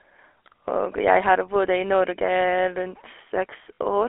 Og jeg har bodd i Norge rundt seks år.